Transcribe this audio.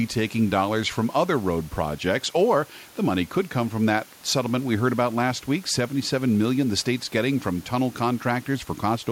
taking dollars from other road projects, or the money could come from that settlement we heard about last week, 77 million the state's getting from tunnel contractors for cost